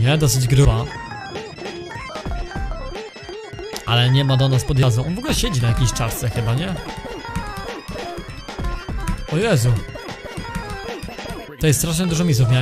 nie? Dosyć gruba. Ale nie ma do nas podjazdu. On w ogóle siedzi na jakiejś czarce, chyba, nie? O Jezu. To jest strasznie dużo misów miałem